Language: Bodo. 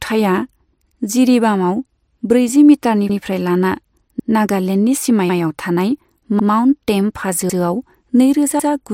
जौथाइया जिरीबामआव ब्रैजि मिटारनिफ्राय लाना नागालेण्डनि सिमायाव थानाय माउन्ट टेम्प हाजोआव नैरोजा